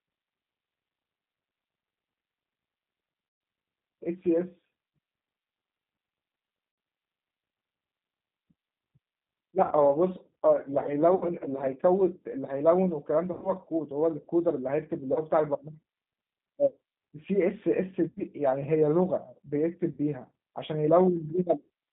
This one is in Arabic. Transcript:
اس سي اس لا هو بص آه اللي هيلون اللي هيكود اللي هيلون والكلام ده الكود هو اللي الكودر اللي هيكتب اللي بتاع البرمجة السي اس اس دي يعني هي لغة بيكتب بيها عشان يلون بيها